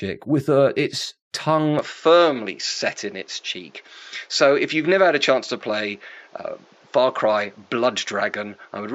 with uh, its tongue firmly set in its cheek. So if you've never had a chance to play uh, Far Cry Blood Dragon. I would